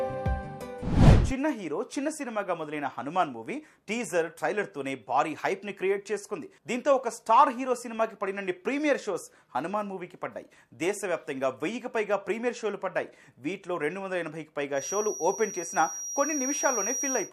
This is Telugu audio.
చిన్న హీరో చిన్న సినిమాగా మొదలైన హనుమాన్ మూవీ టీజర్ ట్రైలర్తోనే భారీ హైప్ ని క్రియేట్ చేసుకుంది దీంతో ఒక స్టార్ హీరో సినిమాకి పడినండి ప్రీమియర్ షోస్ హనుమాన్ మూవీకి పడ్డాయి దేశవ్యాప్తంగా వెయ్యికి పైగా ప్రీమియర్ షోలు పడ్డాయి వీటిలో రెండు వందల ఎనభైకి పైగా షోలు ఓపెన్ చేసిన కొన్ని నిమిషాల్లోనే ఫిల్